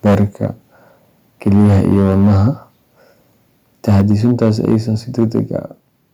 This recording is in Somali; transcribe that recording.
beerka, kilyaha, iyo wadnaha. Xitaa haddii suntaas aysan si degdeg ah